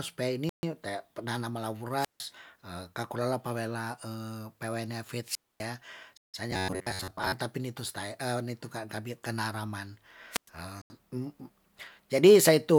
supaya ini, kayak penana mela buras, ka kula pawela pewene fetsin ya soalnya aku re kasa paar tapi nitu stai nitu kan tabit tena'a raman, jadi sai itu